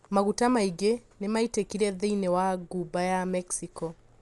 Maguta maingi nimaitikire thiinie wa Ghuba ya Mexico.